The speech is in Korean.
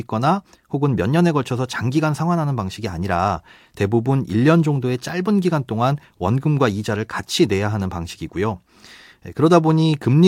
있거나 혹은 몇 년에 걸쳐서 장기간 상환하는 방식이 아니라 대부분 1년 정도의 짧은 기간 동안 원금과 이자를 같이 내야 하는 방식이고요. 예, 그러다 보니 금리가